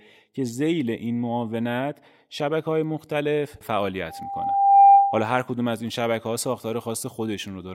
که زیل این معاونت شبکه های مختلف فعالیت میکنن حالا هر کدوم از این شبکه ها ساختار خاص خودشون رو